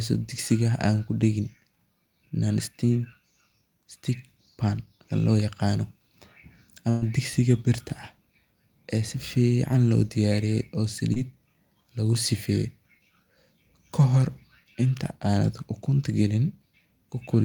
digsiga birta oo saliid lagu sifeeye, kahor ukuleele